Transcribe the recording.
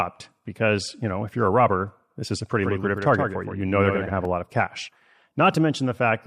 robbed because, you know, if you're a robber, this is a pretty lucrative target for you. You know they're going to have a lot of cash. Not to mention the fact